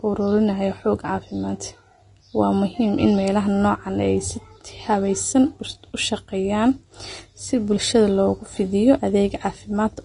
arurinayo dawo cafimad wa muhiim in ey melaha noceen si fican ushaqeyan sii bulshada logufafiyo adheeg cafimad